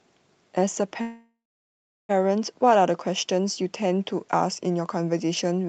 as A parent what are the questions you tend to ask in your conversations